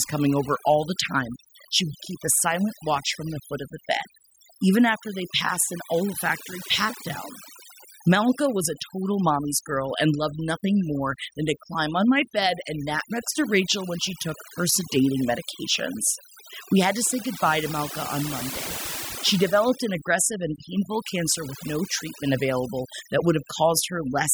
coming over all the time, she would keep a silent watch from the foot of the bed, even after they passed an olfactory pat down. Malka was a total mommy's girl and loved nothing more than to climb on my bed and nap next to Rachel when she took her sedating medications. We had to say goodbye to Malka on Monday. She developed an aggressive and painful cancer with no treatment available that would have caused her less